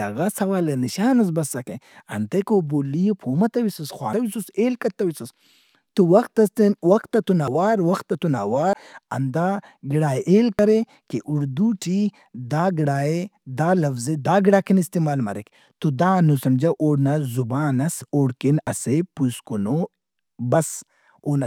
جاگہ غا سوالیہ نشانس بسکہ، انتئے کہ او بولی ئے پو متویسس، خوانتویسس، ہیل کتویسس۔ تو وخت ئس تین- وقت ئتُن اواروخت ئتُن اوار ہندا گِڑا ئے ہیل کرے کہ اُڑدو ٹی دا گِڑا ئے دا لفظ ئے دا گڑا کن استعمال مریک۔ تو دا ہندن سمجھہ اونا زبانس اوڑکن اسہ پُوسکنو بس اونا